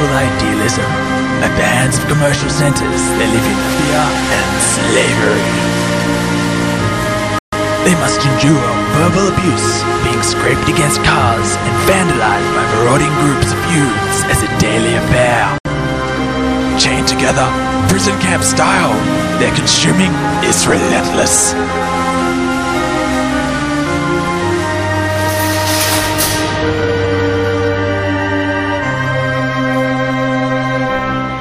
idealism. At the hands of commercial centers, they live in fear and slavery. They must endure verbal abuse, being scraped against cars, and vandalized by marauding groups of youths as a daily affair. Chained together, prison camp style, their consuming is relentless.